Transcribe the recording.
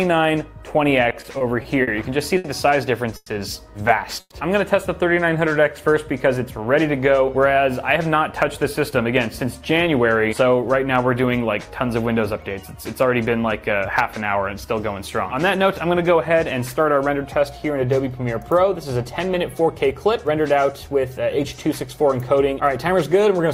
2920X over here. You can just see the size difference is vast. I'm gonna test the 3900X first because it's ready to go, whereas I have not touched this system again since January. So right now we're doing like tons of Windows updates. It's, it's already been like a half an hour and still going strong. On that note, I'm gonna go ahead and start our render test here in Adobe Premiere Pro. This is a 10 minute 4K clip rendered out with uh, H.264 encoding. All right, timer's good. We're gonna